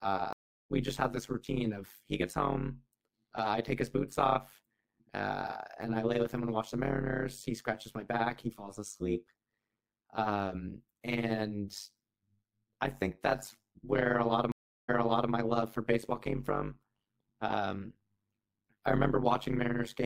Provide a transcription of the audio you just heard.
um, we just have this routine of he gets home, uh, I take his boots off, uh, and I lay with him and watch the Mariners. He scratches my back, he falls asleep, um, and I think that's where a lot of my love for baseball came from. Um, I remember watching Mariners